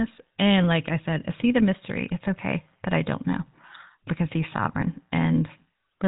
And like I said, a seed of mystery. It's okay that I don't know because he's sovereign and